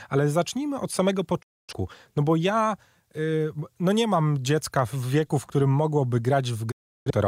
Ale zacznijmy od samego początku, no bo ja e, no nie mam dziecka w wieku, w którym mogłoby grać w gry komputerowe,